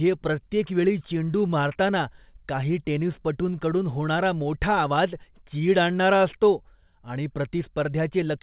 प्रत्येक वेळी चेंडू मारताना काही टेनिसपटूंकडून होणारा मोठा आवाज चीड आणणारा असतो आणि प्रतिस्पर्ध्याचे लक्ष